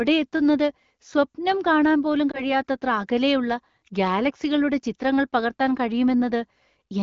അവിടെയെത്തുന്നത് സ്വപ്നം കാണാൻ പോലും കഴിയാത്തത്ര അകലെയുള്ള ഗാലക്‌സികളുടെ ചിത്രങ്ങൾ പകർത്താൻ കഴിയുമെന്നത്